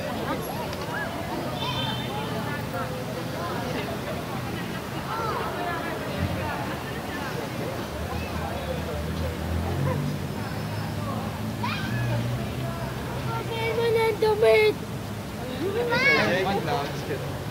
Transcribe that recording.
I'm just kidding. I